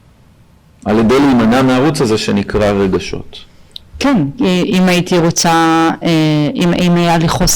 על ידי להימנע מהערוץ הזה שנקרא רגשות. כן, אם הייתי רוצה, אה, אם, אם היה לי חוסן